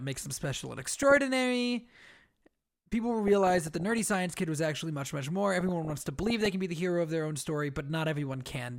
makes them special and extraordinary. People realize that the nerdy science kid was actually much, much more. Everyone wants to believe they can be the hero of their own story, but not everyone can